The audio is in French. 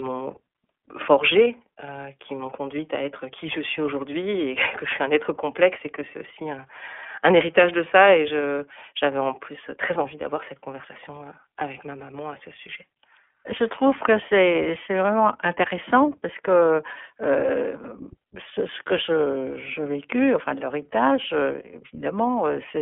m'ont forgé euh, qui m'ont conduite à être qui je suis aujourd'hui et que je suis un être complexe et que c'est aussi un, héritage de ça. Et j'avais en plus très envie d'avoir cette conversation euh, avec ma maman à ce sujet. Je trouve que c'est vraiment intéressant parce que euh, ce, que je, je vécu, enfin de l'héritage, évidemment, ce